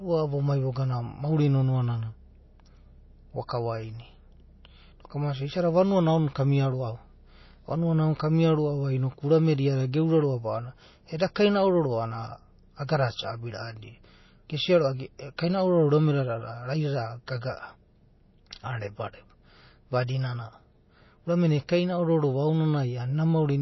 vaku’a vomai vogana, maurina nonoana vo kasainia. Noku, kamasia isada vanua na ao nanai kamia roa’va, vanuana aonanai kamia roa’va noku urame da iade geuraroa’va eda kaina ororo a’anana ogadada isa abi ra’anida, gesia roa’va kaina ororoda urame dada a’adada raidada gagaa’a a’anana reba reba, badinana urawe na ekainaororova aonanai iana ena maurina